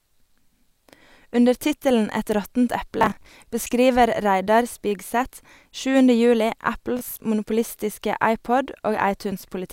Under tittelen "Et råttent eple" beskriver Reidar Spigseth 7. juli Apples monopolistiske iPod- og iTunes-politikk.